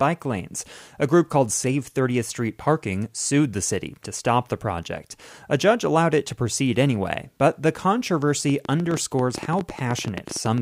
bike lanes. A group called Save 30th Street Parking sued the city to stop the project. A judge allowed it to proceed anyway, but the controversy underscores how passionate some